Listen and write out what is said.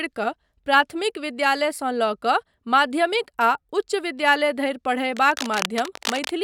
कऽ प्राथमिक विद्यालयसँ लऽ कऽ माध्यमिक आ उच्च विद्यालय धरि पढ़यबाक माध्यम मैथिली